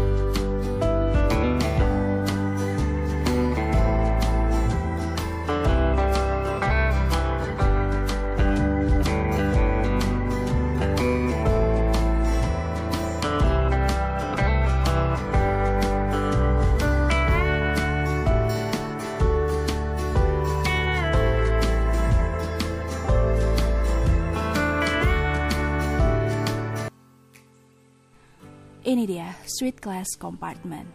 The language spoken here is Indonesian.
Ini dia, Suite Class Compartment.